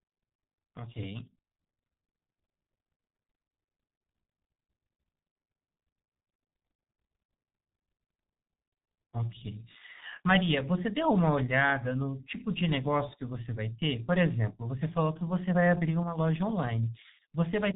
Ok, ok. Maria, você deu uma olhada no tipo de negócio que você vai ter? Por exemplo, você falou que você vai abrir uma loja online. Você vai